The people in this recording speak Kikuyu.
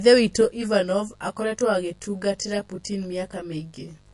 Ithe witũ Ivanov akoretwo agĩtungatĩra Putin mĩaka mĩingĩ.